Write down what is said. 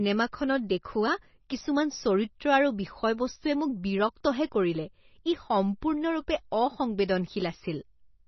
চিনেমাখনত দেখুওৱা কিছুমান চৰিত্ৰ আৰু বিষয়বস্তুৱে মোক বিৰক্তহে কৰিলে। ই সম্পূৰ্ণৰূপে অসংবেদনশীল আছিল।